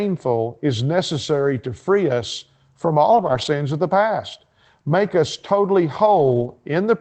painful, is necessary to free us from all of our sins of the past, make us totally whole in the